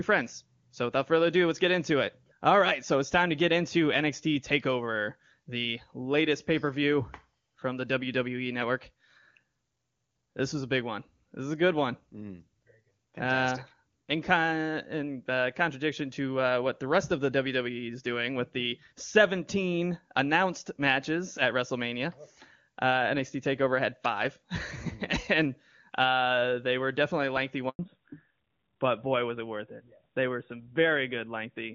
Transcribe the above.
friends. So without further ado, let's get into it. All right, so it's time to get into NXT TakeOver, the latest pay per view from the WWE network. This was a big one. This is a good one. Mm. Very uh, good. Fantastic in con in uh, contradiction to uh, what the rest of the WWE is doing with the 17 announced matches at WrestleMania, uh, NXT Takeover had five, and uh, they were definitely lengthy ones. But boy, was it worth it! Yes. They were some very good lengthy,